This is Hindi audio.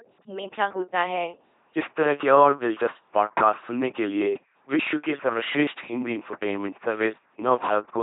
मीठा होता है इस तरह के और दिलचस्प पॉडकास्ट सुनने के लिए विश्व की सर्वश्रेष्ठ हिंदी इंफरटेनमेंट सर्विस नव भारत